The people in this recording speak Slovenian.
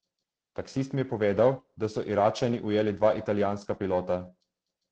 Taksist mi je povedal, da so Iračani ujeli dva italijanska pilota.